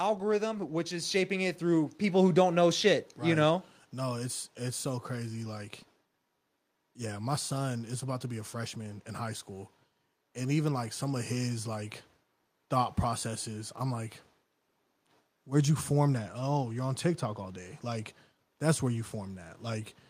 algorithm, which is shaping it through people who don't know shit. Right. You know? No, it's it's so crazy. Like, yeah, my son is about to be a freshman in high school, and even like some of his like thought processes, I'm like, where'd you form that? Oh, you're on TikTok all day. Like, that's where you form that. Like.